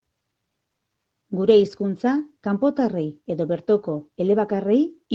Gure hizkuntza, kanpotarrei edo bertoko elebakarrei,